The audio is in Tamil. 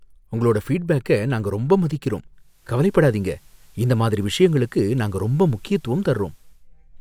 உங்களோட ஃபீட்பேக்க நாங்க ரொம்ப மதிக்கிறோம், கவலைப்படாதீங்க, இந்த மாதிரி விஷயங்களுக்கு நாங்க ரொம்ப முக்கியத்துவம் தர்றோம்.